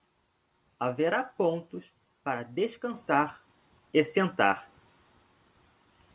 Haverá pontos para descansar e sentar